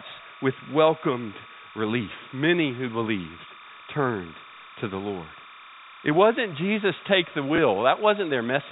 with welcomed relief. Many who believed turned to the Lord. It wasn't Jesus take the will. That wasn't their message.